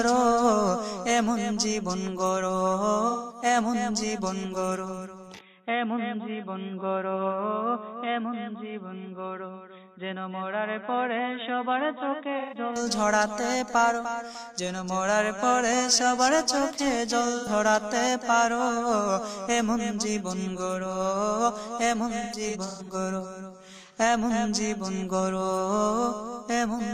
ঝরো এমন জীবন গর এমন জীবন গরো এমন জীবন গড়ো এমন জীবন গড়ো যেন মরার পরে সবার চোখে জল ঝরাতে পারো যেন মরার পরে সবার চোখে জল ঝরাতে পারো এমন জীবন গড়ো এমন জীবন গড় এমন জীবন গড়ো এমন